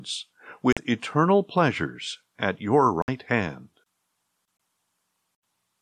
with eternal pleasures at your right hand.